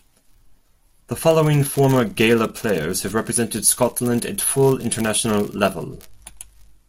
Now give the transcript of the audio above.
The following former Gala players have represented Scotland at full international level.